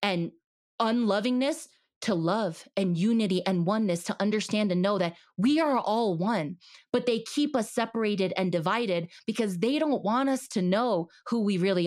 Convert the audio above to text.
and unlovingness to love and unity and oneness to understand and know that we are all one, but they keep us separated and divided because they don't want us to know who we really